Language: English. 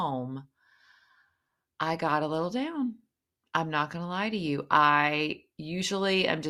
home, I got a little down. I'm not going to lie to you. I usually am